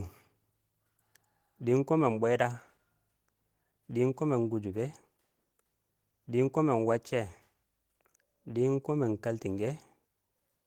dɪɪn koman bweda, dɪɪn koman kushuba, dɪɪn koman wecche, dɪɪn koman kaltinga,